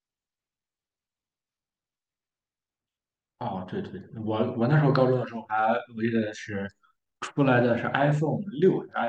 哦，对对，我我那时候高中的时候还我记得是出来的是 iPhone 六还是